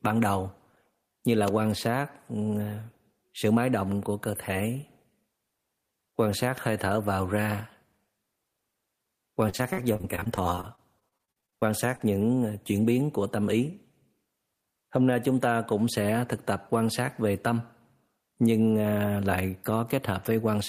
ban đầu như là quan sát ừ, sự máy động của cơ thể quan sát hơi thở vào ra quan sát các dòng cảm thọ quan sát những ờ, chuyển biến của tâm ý. Hôm nay chúng ta cũng sẽ thực tập quan sát về tâm nhưng ờ, lại có kết hợp với quan